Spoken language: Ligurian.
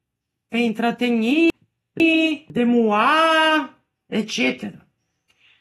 pe intrategnî, demoâ, eccetera.